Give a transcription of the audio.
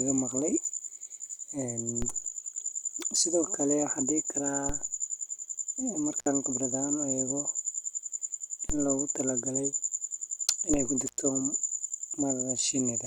gaar ah oo loo kaydiyo malabka, baalasha, iyo ukunta